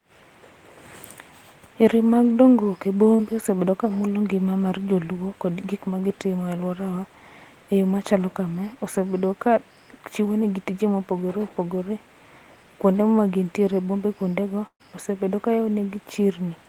Yore mag dongruok e bombe osebed ka mulo ngima mar jo luo kod gik magitimo e aluora wa e yoo machalo kama. Osebedo ka chiwo negi tije mopogore opogore kuonde ma gintiere e bombe kuonde go. Osebedo ka yawnegi chiri